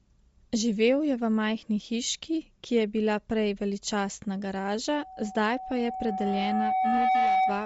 Živel je v majhni hiški, ki je bila prej veličastna garaža, zdaj pa je predeljena nudila dva